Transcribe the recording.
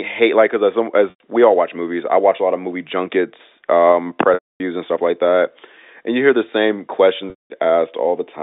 hate, like, because as as we all watch movies, I watch a lot of movie junkets, um, press interviews, and stuff like that, and you hear the same questions asked all the